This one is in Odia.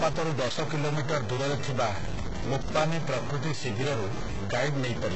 ପ୍ରପାତରୁ ଦଶ କିଲୋମିଟର ଦୂରରେ ଥିବା ମୁପ୍ପାନେ ପ୍ରକୃତି ଶିବିରରୁ ଗାଇଡ୍ ନେଇପାରିବେ